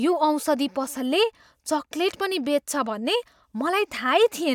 यो औषधि पसलले चकलेट पनि बेच्छ भन्ने मलाई थाहै थिएन!